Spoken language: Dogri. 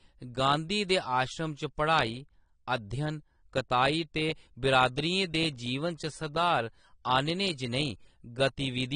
गांधी दे आश्रम च पढ़ाई, अध्ययन, कताई ते बिरादरियें दे जीवन च सधार आह्‌‌‌नने जनेही गतिविधियें